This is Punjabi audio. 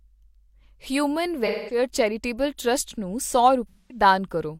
ਹਿਊਮਨ ਵੈਲਫ਼ੇਅਰ ਚੈਰੀਟੇਬਲ ਟ੍ਰਸਟ ਨੂੰ ਸੌ ਰੁਪਏ, ਦਾਨ ਕਰੋ